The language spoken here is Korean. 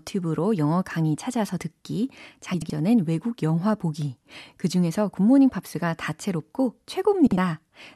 너튜브로 영어 강의 찾아서 듣기, 자기 전엔 외국 영화 보기. 그 중에서 굿모닝 팝스가 다채롭고 최고입니다.